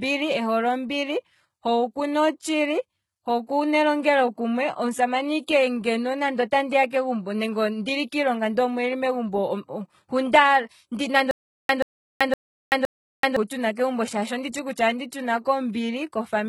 ombili, ehole ombili ho kuno otshili, ho kune elongelo kumwe, omusamane ike ngeno nande otandi ya kegumbo nenge ondili kiilonga ndee omweeli megumbo, hu ndalo, nande hoku tshuna kegumbo shaashi onditshi kutya andi tshuna kombili kofamily